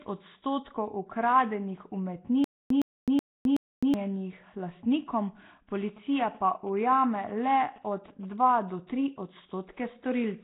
odstotkov ukradenih umetnin vrnjenih lastnikom, policija pa ujame le od dva do tri odstotke storilcev.